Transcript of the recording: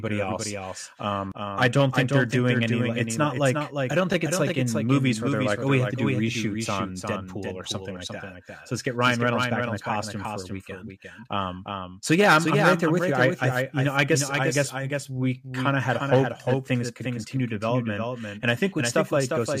baker everybody else um i don't think they're doing any it's not like i don't think it's like in movies where they're like oh we have to do reshoots on deadpool or something like that so let's get ryan reynolds back in the costume for a weekend um so yeah, I'm I'm right there with you. I I you know I guess I guess we kind of had hoped that things could continue development, and I think with stuff like